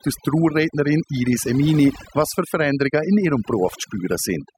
uns die Trauerrednerin Iris Emini, was für Veränderungen in ihrem Beruf zu spüren sind.